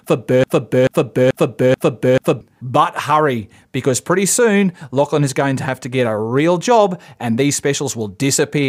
But hurry, because pretty soon Lachlan is going to have to get a real job and these specials will disappear.